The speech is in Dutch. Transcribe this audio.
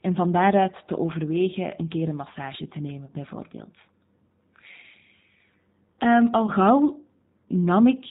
en van daaruit te overwegen een keer een massage te nemen, bijvoorbeeld. Um, al gauw nam ik